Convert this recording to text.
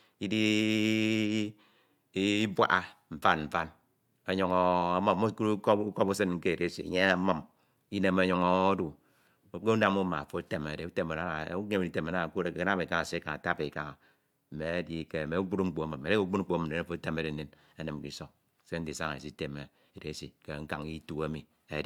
odii ibuakha, mfan mfan, onyum o o mosu ukop usin ke edisi enye amun inem o̱nyuñ odu unam uma ofo etemere, uyem nditemere ana anam kana esie kaña, atabire kaña ine edike kpukpru mkpo amun, edieke kpukpru mkpo ammude ndim ofo etemere ndim enim ke isoñ. Se nte isi som̃ade item edesi ke nkañ itu emi edi